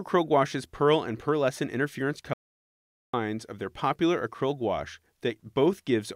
Acryl Gouache's Pearl and Pearlescent Interference colors lines of their popular acryl gouache that both gives